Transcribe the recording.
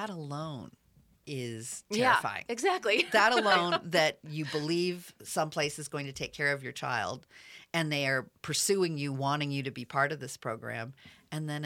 alone is terrifying. Yeah, exactly. that alone, that you believe someplace is going to take care of your child and they are pursuing you, wanting you to be part of this program. And then